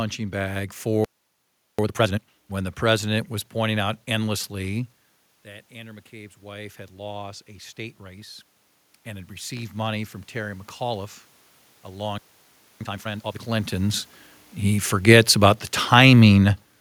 punching bag for the president when the president was pointing out endlessly that Andrew McCabe's wife had lost a state race and had received money from Terry McAuliffe, a longtime friend of the Clintons. He forgets about the timing